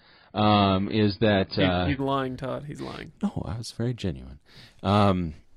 Um, is that uh, he's, he's, lying, Todd? He's lying. No, I was very genuine. Um,